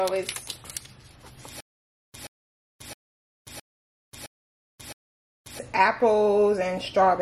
it's apples and strawberries.